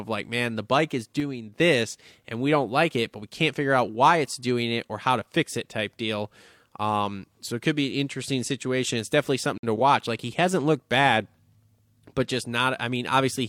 of like, man, the bike is doing this and we don't like it, but we can't figure out why it's doing it or how to fix it type deal. Um, so it could be an interesting situation. It's definitely something to watch. Like he hasn't looked bad, but just not. I mean, obviously